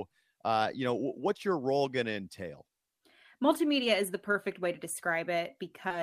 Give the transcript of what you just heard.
uh, you know, w- what's your role going to entail? Multimedia is the perfect way to describe it because